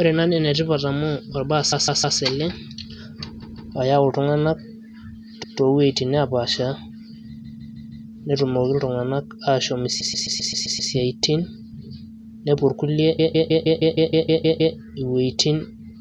Ore ena na enetipat amu orbaas ele, oyau iltung'anak towueiting' nepaasha, netumoki iltung'anak ashom isiaitin nepuo irkulie iwuejiting'